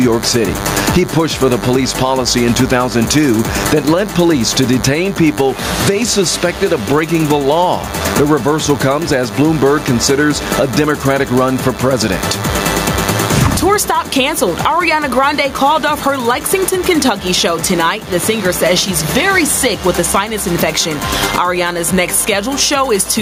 York City. He pushed for the police policy in 2002 that led police to detain people they suspected of breaking the law. The reversal comes as Bloomberg considers a Democratic run for president. Tour stop canceled. Ariana Grande called off her Lexington, Kentucky show tonight. The singer says she's very sick with a sinus infection. Ariana's next scheduled show is